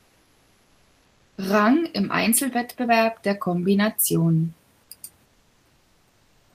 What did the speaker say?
Rang im Einzelwettbewerb der Kombination.